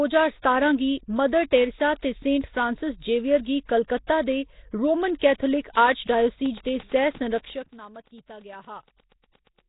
ज्हार सतारां गी, मदर टेरेसा ते सेंट फ्रांसिस जेवियर गी कलकत्ता दे रोमन कैथोलिक आर्चडीओसीज दे सैह् संरक्षक नामत कीता गेआ हा।